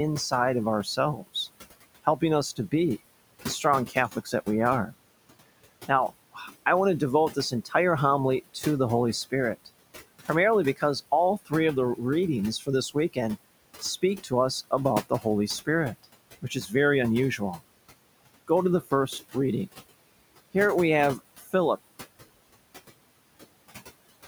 inside of ourselves, helping us to be the strong Catholics that we are. Now, I want to devote this entire homily to the Holy Spirit, primarily because all three of the readings for this weekend speak to us about the Holy Spirit, which is very unusual. Go to the first reading. Here we have Philip.